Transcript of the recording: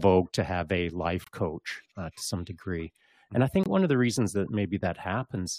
vogue to have a life coach uh, to some degree. And I think one of the reasons that maybe that happens